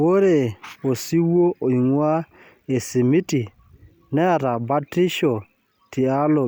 Ore osiwuo oing'ua osimiti neata batisho tialo